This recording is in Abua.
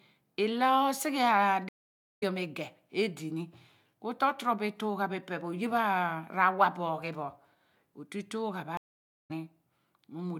ilo osighe adighaagh ogiom igeh edi ku toro toro bo iitugha phi ipe pho oye pho ra wa bo oghi pho otu iitugha pho ni mu mo